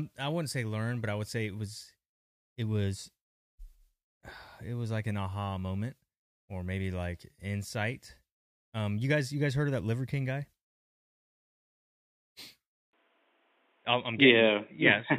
I wouldn't say learn, but I would say it was, it was, it was like an aha moment, or maybe like insight. Um, you guys, you guys heard of that Liver King guy? I'm getting yeah. yes.